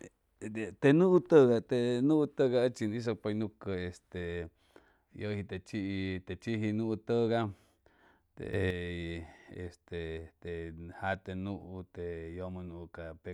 Te guu togar, te guu togar uchi en uso pay guce tej te chiji gu te chiji guu togar tej este te jate guu te jamo guu cab ca